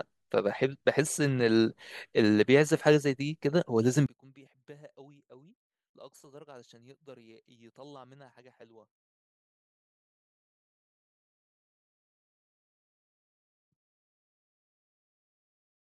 فبحب بحس ان ال... اللي بيعزف حاجه زي دي كده هو لازم بيكون بيحبها قوي قوي لاقصى درجه علشان يقدر ي... يطلع منها حاجه حلوه